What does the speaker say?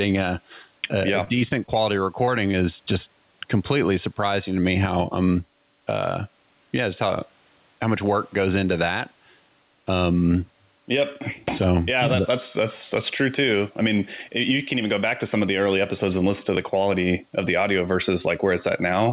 getting a, a, yeah. a decent quality recording is just completely surprising to me how um uh yeah just how how much work goes into that um Yep. So yeah, that, that's that's that's true too. I mean, it, you can even go back to some of the early episodes and listen to the quality of the audio versus like where it's at now.